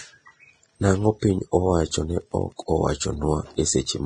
Nang'o piny owacho ne ok owachonwa e seche